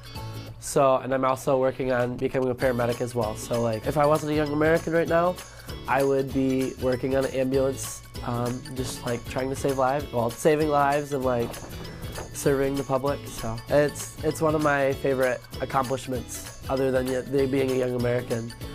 So, and I'm also working on becoming a paramedic as well. So, like, if I wasn't a young American right now, I would be working on an ambulance, um, just like trying to save lives, well, saving lives and like serving the public. So, it's it's one of my favorite accomplishments, other than they being a young American.